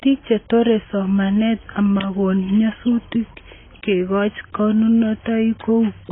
che torei somanet amakon nyasutik kekoch konunotoik kou